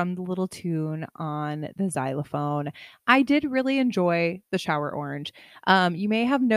from the little tune on the xylophone, I did really enjoy the shower orange. Um, you may have